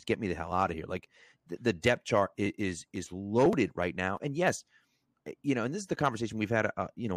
get me the hell out of here. Like the, the depth chart is, is, is loaded right now. And yes, eh, you know, and this is the conversation we've had, uh, you